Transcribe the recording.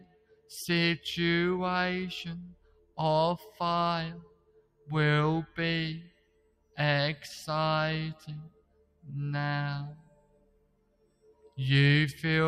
situation or file will be exciting now. You feel